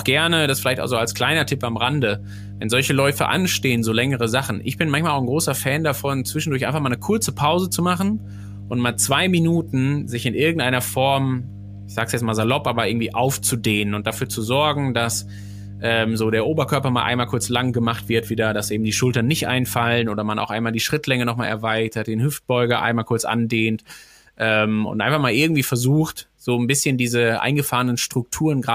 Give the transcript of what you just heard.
gerne, das vielleicht also als kleiner Tipp am Rande, wenn solche Läufe anstehen, so längere Sachen. Ich bin manchmal auch ein großer Fan davon, zwischendurch einfach mal eine kurze Pause zu machen und mal zwei Minuten sich in irgendeiner Form ich sag's jetzt mal salopp, aber irgendwie aufzudehnen und dafür zu sorgen, dass ähm, so der Oberkörper mal einmal kurz lang gemacht wird wieder, dass eben die Schultern nicht einfallen oder man auch einmal die Schrittlänge nochmal erweitert, den Hüftbeuger einmal kurz andehnt ähm, und einfach mal irgendwie versucht, so ein bisschen diese eingefahrenen Strukturen gerade